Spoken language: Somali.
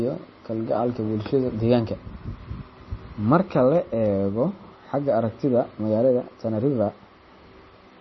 iyo kalgacalka bulshada deegaanka. Marka la eego xagga aragtida magaalada, Tana River,